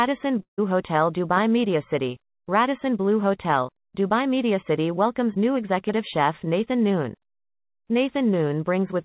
Radisson Blu Hotel Dubai Media City. Radisson Blu Hotel, Dubai Media City welcomes new executive chef Nathan Noon. Nathan Noon brings with